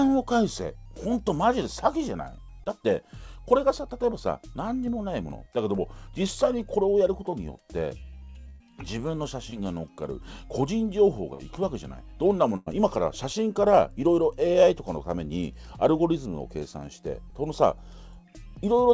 間を返せ。ほんとマジで詐欺じゃないだって、これがさ、例えばさ、何にもないもの。だけども、実際にこれをやることによって、自分の写真が乗っかる個人情報がいくわけじゃないどんなものが今から写真からいろいろ AI とかのためにアルゴリズムを計算してそのさいろいろ